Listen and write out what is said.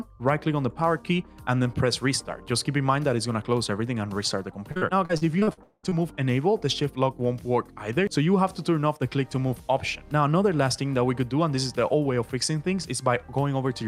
right click on the power key, and then press restart. Just keep in mind that it's gonna close everything and restart the computer. Now guys, if you have click to move enabled, the shift lock won't work either. So you have to turn off the click to move option. Now another last thing that we could do, and this is the old way of fixing things, is by going over to